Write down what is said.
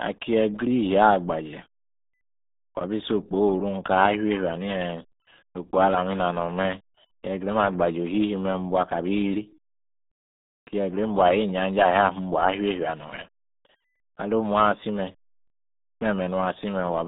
ake yegra ishieor agbaje wabi iso okpo iriun kaa' fefia ni eh! okpo alami nano meh yegraim agbaje no shieshi mibu aka biri kie yegraim ayi janjie ayor mbaa fefia na ya. Ali omoun asi mh, meme nuasi meh waba